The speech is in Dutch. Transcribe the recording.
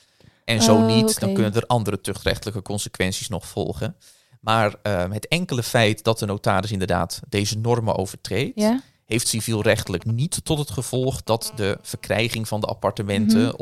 En zo oh, niet, dan kunnen er andere tuchtrechtelijke consequenties nog volgen. Maar ehm, het enkele feit dat de notaris inderdaad deze normen overtreedt, heeft civielrechtelijk niet tot het gevolg dat de verkrijging van de appartementen mhm.